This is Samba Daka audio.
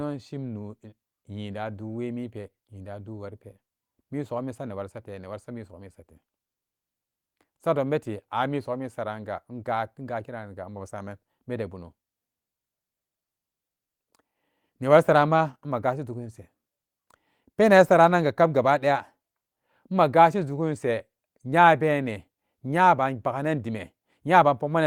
eno shimno nyin daduwemi nyindadu waripe misogomi sa neewari satee newari sa misogomi satee sadon betee an misogomi saranga inga-ingakiran ga mabasaman bede bono newari saranma magashi zugunshe penan sarannanga kap gaba daya ma gashi jugunshe nyabene nyaban baganan dime nyama pokmanan